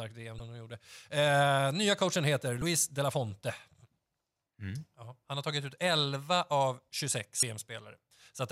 starkt som de gjorde. Eh, nya coachen heter Luis de la Fonte. Mm. han har tagit ut 11 av 26 VM-spelare. Så att det